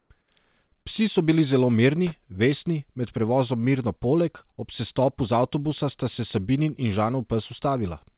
Psi so bili zelo mirni, vestni, med prevozom mirno poleg, ob sestopu z avtobusa sta se Sabinin in Žanov pes ustavila.